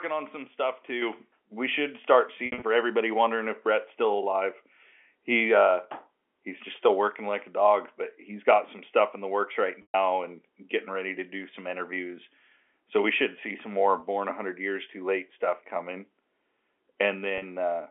on some stuff too. We should start seeing for everybody wondering if Brett's still alive. He uh he's just still working like a dog, but he's got some stuff in the works right now and getting ready to do some interviews. So we should see some more born 100 years too late stuff coming. And then uh